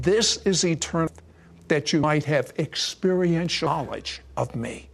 this is eternal that you might have experiential knowledge of me.